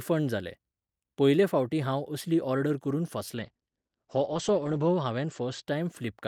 Refund जाले. पयलें फावटीं हांव असली ऑर्डर करून फसलें. हो असो अणभव हांवेन फस्ट टायम